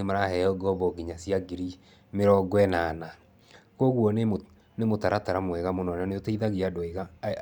maraheyo ngombo cia nginya ngiri mĩrongo ĩnana. Koguo nĩ mũtaratara mwega mũno na nĩũteithagia andũ